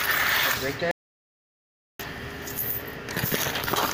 a great